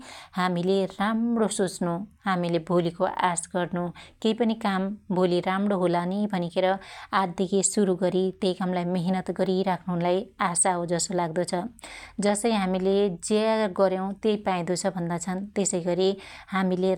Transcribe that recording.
हामिले हामिले राम्णो सोच्नु हामिले भोलीको आश गर्नु केइ पनि काम भोली राम्णो होला नी भनिखेर आज देखी सुरु गरी त्यइ कामलाई मिहेनेत गरीराख्नु लाई आशा हो जसो लाग्दो छ । जसै हामिले ज्या गर्याउ त्यइ पाइदो छ भन्दा छन त्यसैगी हामिले